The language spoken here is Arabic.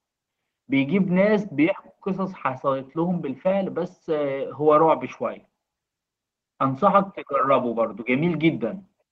بيجيب ناس بيحكوا قصص حصلت لهم بالفعل بس آه، هو رعب شوية أنصحك تجربه برضو جميل جدا